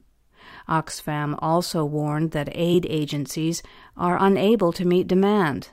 Oxfam also warned that aid agencies are unable to meet demand